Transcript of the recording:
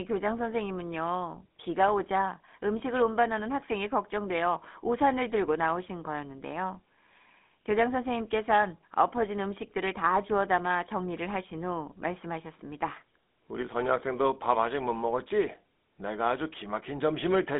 교장 선생님은요, 비가 오자 음식을 운반하는 학생이 걱정되어 우산을 들고 나오신 거였는데요. 교장 선생님께선 엎어진 음식들을 다 주워 담아 정리를 하신 후 말씀하셨습니다. 우리 선녀 학생도 밥 아직 못 먹었지? 내가 아주 기막힌 점심을